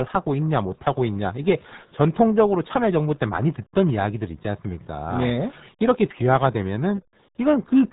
하고 있냐 못 하고 있냐 이게 전통적으로 참여정부 때 많이 듣던 이야기들 있지 않습니까? 예. 이렇게 비화가 되면은 이건 그